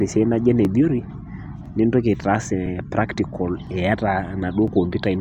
tenkoitoi naji ene theory nintoki aitaasa practical iata enaduo kompyuta ino